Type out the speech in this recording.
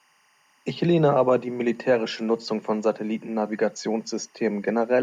Ich lehne aber die militärische Nutzung von Satellitennavigationssystemen generell